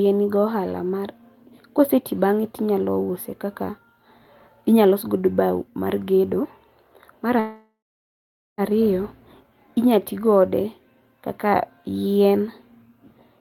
yien nigi ohala mar kose tii bang'e tinyalo use kaka inyal los godo bau mar gedo, mar ariyo, inyal tii kode kaka yien,